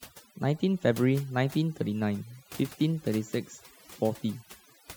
nineteen February nineteen thirty nine fifteen thirty six forty